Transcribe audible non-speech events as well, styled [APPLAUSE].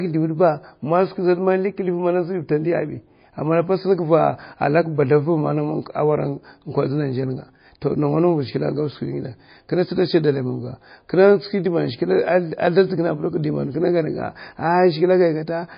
zluwèè ba ko lak hutsuè man ndi man [HESITATION] kinè ndzi yè diman zhigilè a kinè andzi kat di maka, chiviè man zhigilè a bè zudu kinè apa